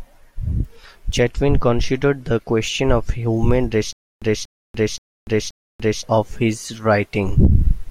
Chatwin considered the question of human restlessness of his writing.